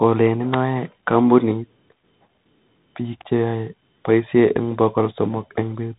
koleni noe kampunit biik che yoe boisie eng bokol somok eng betuu.